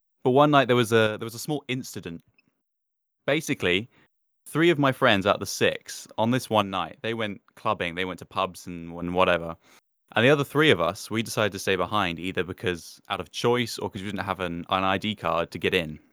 But one night there was a there was a small incident. Basically, three of my friends out of the six on this one night, they went clubbing, they went to pubs and, and whatever. And the other three of us, we decided to stay behind either because out of choice or because we didn't have an, an ID card to get in.